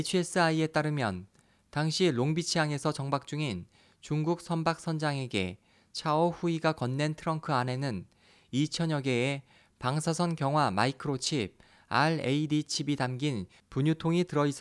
HSI에 따르면 당시 롱비치항에서 정박 중인 중국 선박 선장에게 차오후이가 건넨 트렁크 안에는 2천여 개의 방사선 경화 마이크로칩 RAD 칩이 담긴 분유통이 들어